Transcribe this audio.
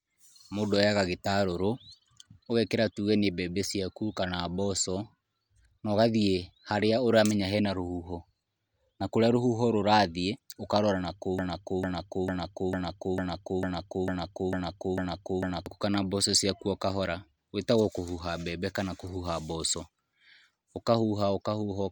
Mũndũ oyaga gĩtarũrũ, ũgekĩra tuge nĩ mbembe ciaku kana mboco, na ũgathiĩ harĩa ũramenya hena rũhuho, na kũrĩa rũhuho rũrathiĩ ũkarora nakũu, ciaku kana mboco ciaku o kahora, gĩtagwo kũhuha mbembe kana kũhuha mboco, ũkahuha ũkahuha o